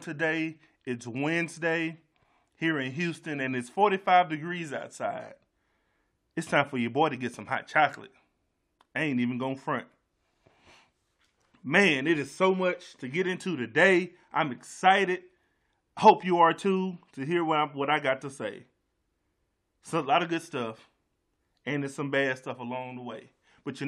today? It's Wednesday here in Houston, and it's 45 degrees outside. It's time for your boy to get some hot chocolate. I ain't even gonna front. Man, it is so much to get into today. I'm excited. Hope you are too to hear what, I, what I got to say. So a lot of good stuff, and there's some bad stuff along the way. But you